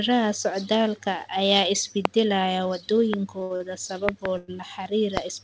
socdaalka ah ayaa beddelaya waddooyinkooda sababo la xiriira